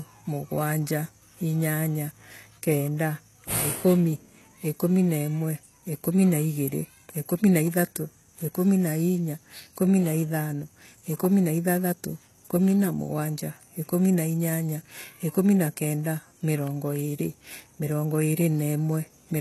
mugwanja. inyanya. kenda. iikumi. ikumi na imwe. ikumi na igiire. ikumi na ithatu. ikumi na inya. ikumi na ithano. ikumi na ithathatu. ikumi na mugwanja. ikumi na inyanya. ikumi na kenda. mirongo iiri. mirongo iiri na imwe.